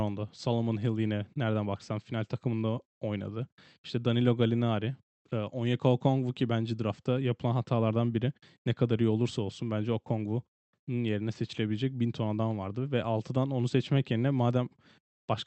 Rondo, Solomon Hill yine nereden baksan final takımında oynadı. İşte Danilo Gallinari, e, Onyeka Okongwu ki bence draftta yapılan hatalardan biri. Ne kadar iyi olursa olsun bence Okongwu'nun yerine seçilebilecek bin ton adam vardı. Ve 6'dan onu seçmek yerine madem başka